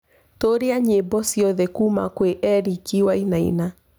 tuuria nyĩmbo cĩothe kũũma kwi Eric wainaina